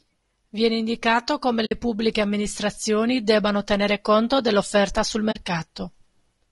Viene indicato come le Pubbliche Amministrazioni debbano tenere conto dell'offerta sul mercato.